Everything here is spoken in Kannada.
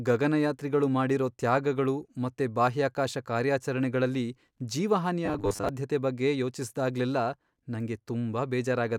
ಗಗನಯಾತ್ರಿಗಳು ಮಾಡಿರೋ ತ್ಯಾಗಗಳು ಮತ್ತೆ ಬಾಹ್ಯಾಕಾಶ ಕಾರ್ಯಾಚರಣೆಗಳಲ್ಲಿ ಜೀವಹಾನಿ ಆಗೋ ಸಾಧ್ಯತೆ ಬಗ್ಗೆ ಯೋಚಿಸ್ದಾಗ್ಲೆಲ್ಲ ನಂಗೆ ತುಂಬಾ ಬೇಜಾರಾಗತ್ತೆ.